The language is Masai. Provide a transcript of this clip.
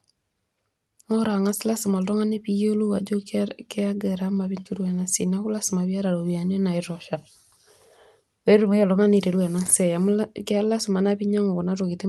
ore ang'as lasima oltung'ani peiyolou ajo keya garama enasiai neaku lasima piata ropiyani naitosha petumoki oltung'ani aiteru enasiai amu lasima naa peinyang'u oltung'ani kunatokitin